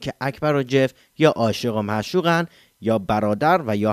که اکبر و جف یا عاشق و معشوقن یا برادر و یا